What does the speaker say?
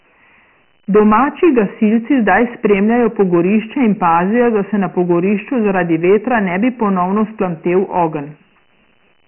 Domači gasilci zdaj spremljajo pogorišče in pazijo, da se na pogorišču zaradi vetra ne bi ponovno vzplamtel ogenj.